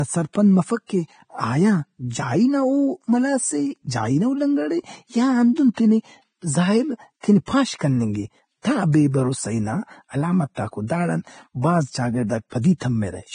سرپند مفک کہ آیا جائی نا او ملاس اے؟ جائی نا او لنگڑ اے؟ یا ہندن تینے ظاہن- تینے پاش کننگ اے۔ دا بے بھروسہی نا علامتاک او۔ داڑان بھاز چاگڑداک پدی تمّرہ